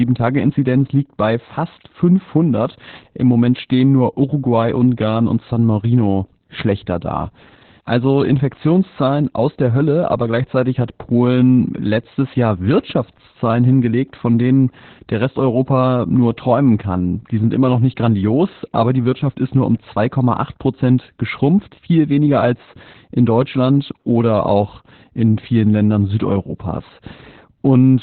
7-Tage-Inzidenz liegt bei fast 500. Im Moment stehen nur Uruguay, Ungarn und San Marino schlechter da. Also Infektionszahlen aus der Hölle, aber gleichzeitig hat Polen letztes Jahr Wirtschaftszahlen hingelegt, von denen der Rest Europa nur träumen kann. Die sind immer noch nicht grandios, aber die Wirtschaft ist nur um 2,8 Prozent geschrumpft, viel weniger als in Deutschland oder auch in vielen Ländern Südeuropas. Und